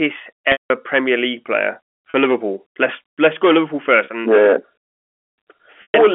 ever Premier League player for Liverpool? Let's let's go Liverpool first, and yeah. then for talk